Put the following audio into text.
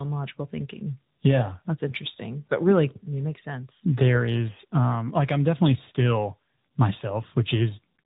and logical thinking. Yeah. That's interesting. But really, I mean, it makes sense. There is, um, like, I'm definitely still myself, which is